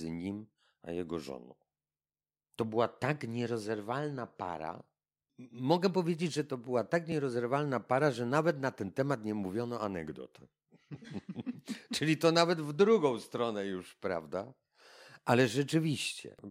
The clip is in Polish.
nim a jego żoną. To była tak nierozerwalna para. Mogę powiedzieć, że to była tak nierozerwalna para, że nawet na ten temat nie mówiono anegdot. Czyli to nawet w drugą stronę już, prawda? Ale rzeczywiście,